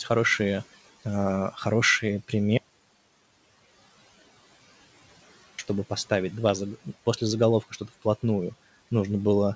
хорошие, а, хорошие примеры, чтобы поставить два заг... после заголовка что-то вплотную, нужно было